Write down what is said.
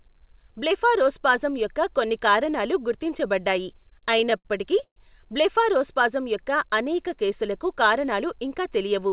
Blepharospasm యొక్క కొన్ని కారణాలు గుర్తించబడ్డాయి, అయినప్పటికీ, బ్లెఫారోస్పాజమ్ యొక్క అనేక కేసులకు కారణాలు ఇంకా తెలియవు.